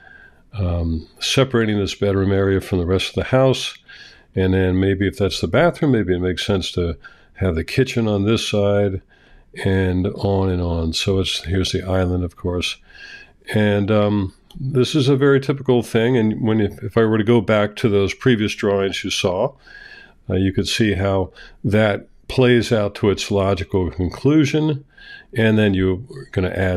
um, separating this bedroom area from the rest of the house. And then maybe if that's the bathroom, maybe it makes sense to have the kitchen on this side and on and on. So it's here's the island, of course. And um, this is a very typical thing. And when if I were to go back to those previous drawings you saw, uh, you could see how that plays out to its logical conclusion. And then you're going to add